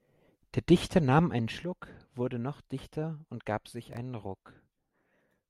Der Dichter nahm einen Schluck, wurde noch dichter und gab sich einen Ruck.